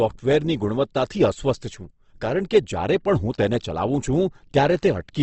સોફ્ટવેરની ગુણવત્તાથી અસ્વસ્થ છું કારણ કે જ્યારે પણ હું તેને ચલાવું છું, ત્યારે તે અટકી